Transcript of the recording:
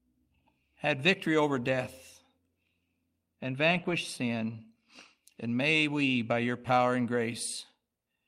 had victory over death and vanquished sin. And may we, by your power and grace,